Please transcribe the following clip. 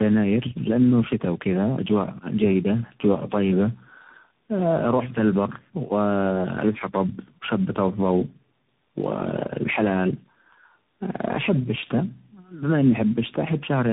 يناير لأنه شتا وكدا أچواء چيدة أچواء طيبة، روحة البر والحطب وشبة هالظو والحلال، أحب الشتا بما إنى أحب الشتا أحب شهر